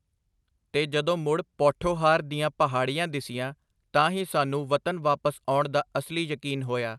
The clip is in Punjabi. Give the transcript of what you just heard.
ਤੇ ਜਦੋਂ ਮੁੜ ਪੌਠੋਹਾਰ ਦੀਆਂ ਪਹਾੜੀਆਂ ਦਿਸੀਆਂ, ਤਾਂ ਹੀ ਸਾਨੂੰ ਵਤਨ ਵਾਪਸ ਆਉਣ ਦਾ ਅਸਲੀ ਯਕੀਨ ਹੋਇਆ.